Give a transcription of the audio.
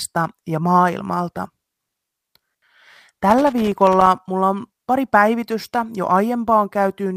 ja maailmalta. Tällä viikolla mulla on pari päivitystä jo aiempaan käytyyn